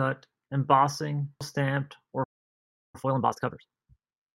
embossing, stamped or foil-embossed covers.